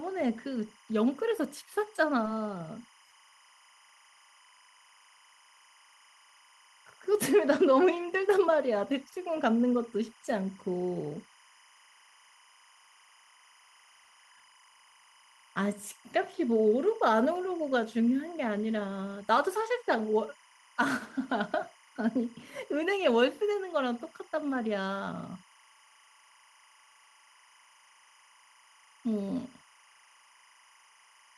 저번에 그 영끌에서 집 샀잖아. 그것 때문에 난 너무 힘들단 말이야. 대출금 갚는 것도 쉽지 않고. 아, 집값이 뭐 오르고 안 오르고가 중요한 게 아니라, 나도 사실상 월, 아니, 은행에 월세 내는 거랑 똑같단 말이야. 음.